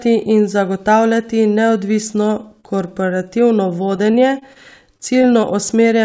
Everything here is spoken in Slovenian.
in zagotavljati neodvisno korporativno vodenje, ciljno usmerjeno